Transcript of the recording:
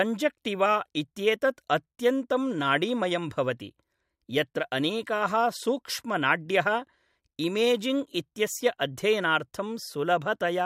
conjunctiva इत्येतत् अत्यन्तं नाडीमयं भवति, यत्र अनेकाः सूक्ष्म नाड्यः इमेजिङ्ग् इत्यस्य अध्ययनार्थं सुलभतया